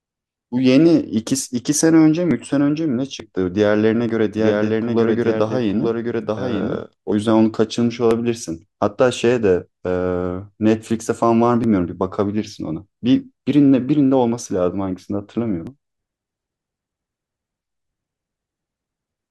Bu yeni iki, iki sene önce mi, üç sene önce mi ne çıktı? Diğerlerine göre, diğer Deadpool'lara göre daha yeni. Ee, o yüzden onu kaçırmış olabilirsin. Hatta şeye de e, Netflix'te falan var mı bilmiyorum. Bir bakabilirsin ona. Bir, birinde, birinde olması lazım hangisinde hatırlamıyorum.